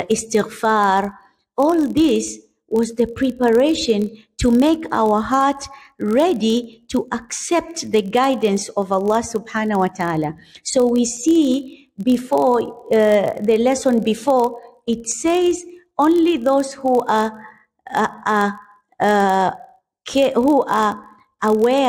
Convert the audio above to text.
istighfar. All this was the preparation to make our heart ready to accept the guidance of Allah subhanahu wa ta'ala. So we see before uh, the lesson before, it says only those who are uh, uh, care, who are aware